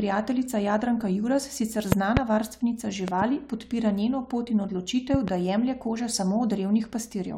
prijateljica Jadranka Juras, sicer znana varstvenica živali, podpira njeno pot in odločitev, da jemlje kože samo od revnih pastirjev.